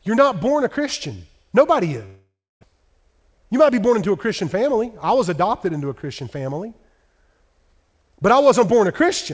You're not born a Christian. Nobody is. You might be born into a Christian family. I was adopted into a Christian family, but I wasn't born a Christian.